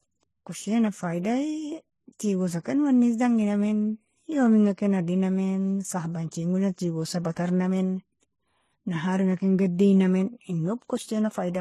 Kushtina faidaie, tigosa ken wanisdanginamin youminga ken adinamin, sahabnji goodan tigosa batarnamin nahringa ken gadinmin, inog kushtina